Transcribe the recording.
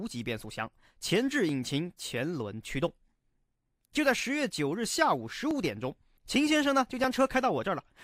级变速箱，前置引擎前轮驱动。就在十月九日下午十五点钟。秦先生呢，就将车开到我这儿了。